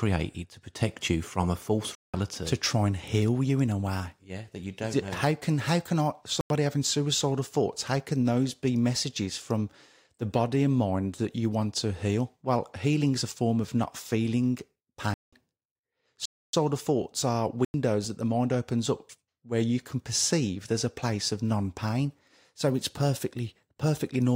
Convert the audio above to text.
created to protect you from a false reality to try and heal you in a way. Yeah, that you don't. how can how can I, somebody having suicidal thoughts? How can those be messages from the body and mind that you want to heal? Well, healing is a form of not feeling pain. Suicidal thoughts are windows that the mind opens up where you can perceive there's a place of non-pain. So it's perfectly perfectly normal